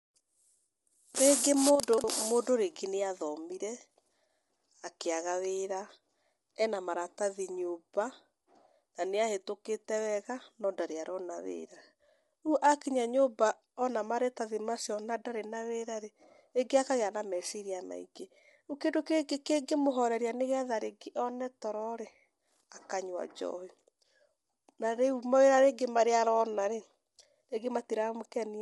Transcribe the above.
Rĩngĩ mũndũ mũndũ rĩngĩ nĩa thomire akĩaga wĩra ena maratathi nyũmba na nĩahetũkĩte wega no ndarĩ arona wĩra rĩũ akĩnya nyũmba ona maratathĩ macio na ndarĩ na wĩra rĩ rĩngĩ akagĩa na meciria maingĩ, rĩũ kĩndũ kĩngĩ mũhoreriaa nĩgetha one toro rĩ akanyũa njohi na rĩũ mawĩra rĩngĩ arona rĩ ,rĩngĩ matĩramũkenia